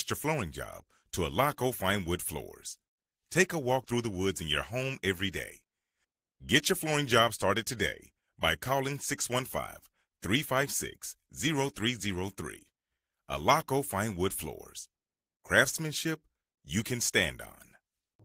your flooring job to Alaco Fine Wood Floors. Take a walk through the woods in your home every day. Get your flooring job started today by calling 615 356 0303. Alaco Fine Wood Floors. Craftsmanship you can stand on.